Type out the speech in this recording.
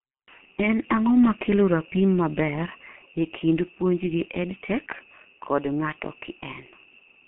En ang'o makelo rapim maber ee kind puonj gi EdTech kod ng'ato kien?